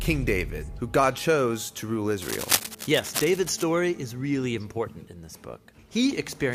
King David, who God chose to rule Israel. Yes, David's story is really important in this book. He experienced